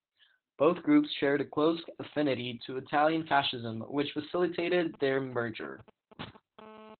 Both groups shared a close affinity to Italian fascism which facilitated their merger.